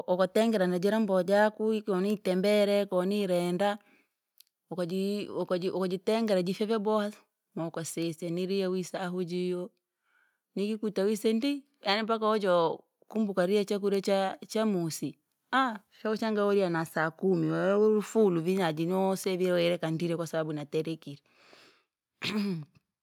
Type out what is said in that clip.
okatengera najira mbowe jakwi koni itembere, koni irenda, wokojii wokaji wokajitengera jifye vyabohasi. Mukasisinilie niri ya wise ahuu jiyo, nikikuta wise ndii, yaani mpako wajo kumbuka riya chakurya cha- chamusi, aah funshanga woriya na saa kumi weuri fulu vii vinyaji nyoose vii uileka ndile kwasababu naterekire.